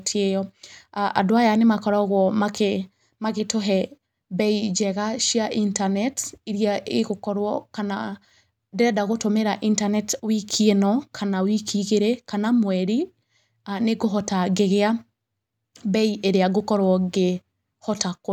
ĩyo. Andu aya nĩ makoragwo magĩtũhe mbei njega cia intaneti iria igũkorwo kana ndĩrenda gũtũmĩra intaneti wiki ĩno kana wiki igĩrĩ kana mweri nĩngũhota ngĩgĩa mbei ĩrĩa ngũkorwo ngĩhota